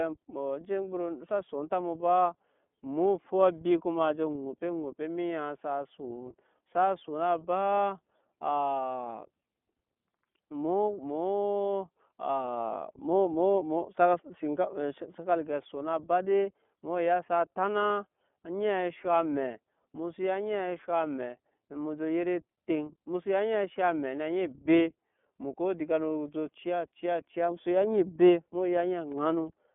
shin ajei ŋmgbɔrɔ xsa sonta mu ba mu woo fu abi kuma je ŋope ŋope emenya saa son saa son a ba saka liga son a ba dei emu woo ya sa tana eni sho amɛ mu so ya eniɛ sho amɛ mu je yet eteŋ mu so ya eniɛ sho amɛna ni be mu ko dinga no je ciya ciya ciya mu soko ya eni be mu woo ya ni ŋanu.